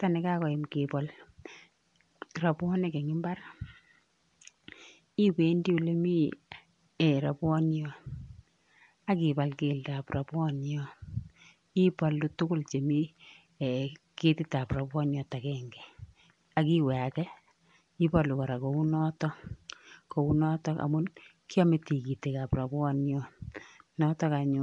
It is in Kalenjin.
nekoyam kebol ropwonik en mbar iwendi olemii eeh ropwoniot akibal keldab ropwoniot ibolu tugul chemi ketitab ropwoniot agange, akiwe ake, ibolu kora kou noto, kou notok amun kyome tikitikab ropwoniot notok anyun